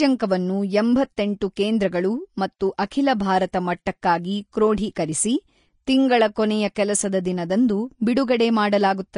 ಸೂಚ್ಯಂಕವನ್ನು ಎಂಬತ್ತೆಂಟು ಕೇಂದ್ರಗಳು ಮತ್ತು ಅಖಿಲ ಭಾರತ ಮಟ್ಟಕ್ಕಾಗಿ ಕ್ರೋಢೀಕರಿಸಿ, ತಿಂಗಳ ಕೊನೆಯ ಕೆಲಸದ ದಿನದಂದು ಬಿಡುಗಡೆ ಮಾಡಲಾಗುತ್ತದೆ.